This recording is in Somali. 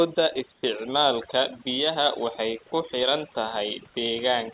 isticmaalka biyaha waxay ku xiran tahay deegaanka.